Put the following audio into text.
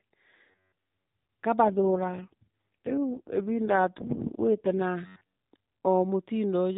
kabathuraa, riu ibindaa wite tu na oo mutindo